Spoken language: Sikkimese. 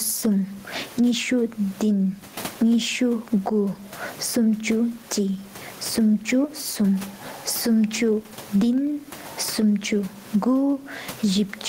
ཉི་མ་བཅུ། ཉི་མ་དགུ། གསུམ་དང་གཅིག། གསུམ་དང་གསུམ། གསུམ་དང་གཉིས། གསུམ་དང་དགུ།